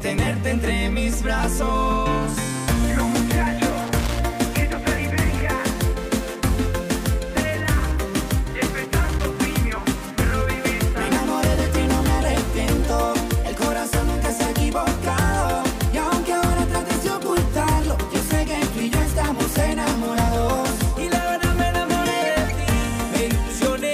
tenerte entre mis brazos. Nunca